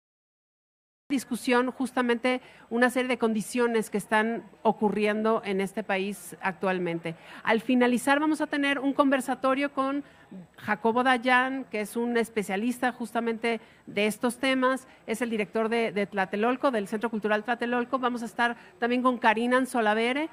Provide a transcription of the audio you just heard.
discusión justamente una serie de condiciones que están ocurriendo en este país actualmente. Al finalizar vamos a tener un conversatorio con Jacobo Dayan, que es un especialista justamente de estos temas, es el director de, Tlatelolco, del Centro Cultural Tlatelolco. Vamos a estar también con Karina Anzolavere,